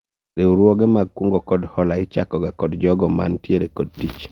Riwruoge mag kungo kod hola ichako ga kod jogo ma nitiere kod tich